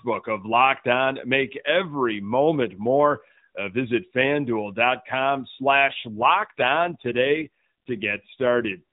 of Locked On. Make every moment more. Uh, visit fanduel.com slash locked on today to get started.